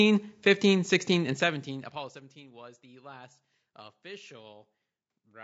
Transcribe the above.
14, 15, 16, and 17. Apollo 17 was the last official,